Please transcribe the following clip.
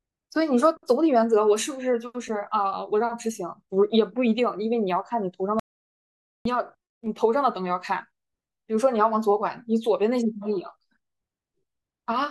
所以你说总体原则，我是不是就是啊、呃我让直行不也不一定，因为你要看你头上的要你头上的灯要看。比如说你要往左拐，你左边那些灯影啊